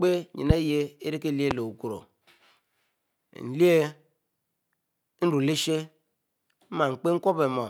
yime ayie emrikleyie lewukurk emleyie emre leshie ema epe emcube ámoue